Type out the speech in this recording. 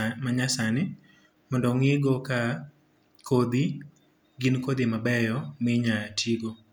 manyasani mondo ongí go ka kodhi, gin kodhi mabeyo ma inya ti go.